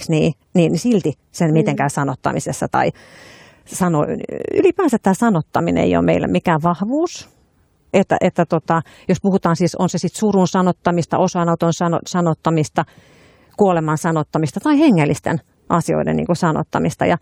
niin? Niin silti sen niin. mitenkään sanottamisessa tai sano, ylipäänsä tämä sanottaminen ei ole meillä mikään vahvuus. Että, että tota, jos puhutaan siis, on se sitten surun sanottamista, osanoton sano, sanottamista, kuoleman sanottamista tai hengellisten asioiden niin kuin sanottamista. Ja,